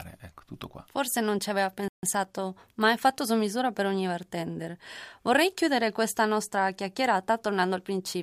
ecco, tutto qua. Forse non ci aveva pensato, ma è fatto su misura per ogni bartender. Vorrei chiudere questa nostra chiacchierata tornando al principio.